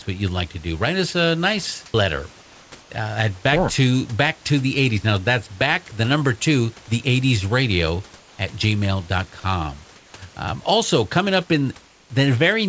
what you'd like to do. Write us a nice letter uh, at back sure. to back to the 80s. Now that's back the number 2 the 80s radio at gmail.com. Um, also coming up in the very